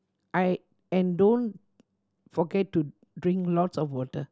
I and don't forget to drink lots of water